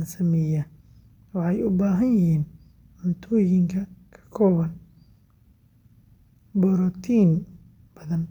sameeya waxay u baahan yihiin cuntooyinka ka kooban borotiin badan